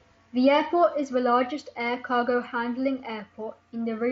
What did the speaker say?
The airport is the largest air cargo handling airport in the Rio